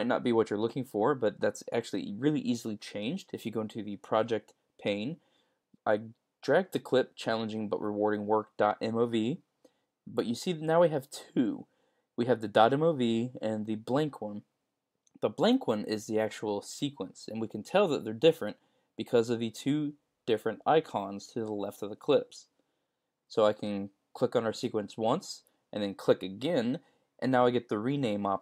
not be what you're looking for, but that's actually really easily changed. If you go into the project pane, I drag the clip challenging but rewarding work.mov, but you see now we have two. We have the .mov and the blank one. The blank one is the actual sequence, and we can tell that they're different because of the two different icons to the left of the clips. So I can click on our sequence once and then click again and now I get the rename